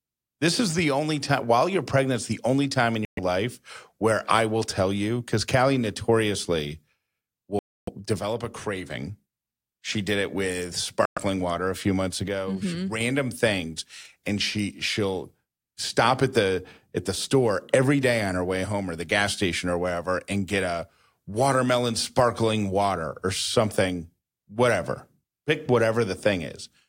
this is the only time while you're pregnant. It's the only time in your life where I will tell you because Callie notoriously will develop a craving. She did it with sparkling water a few months ago. Mm-hmm. She, random things, and she she'll stop at the at the store every day on her way home or the gas station or wherever and get a watermelon sparkling water or something, whatever. Pick whatever the thing is.